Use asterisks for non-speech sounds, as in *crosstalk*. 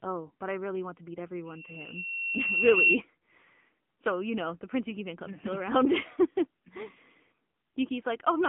Oh, but I really want to beat everyone to him. *laughs* really. So, you know, the Prince Yuki fan club's still around. Yuki's like, oh, I'm not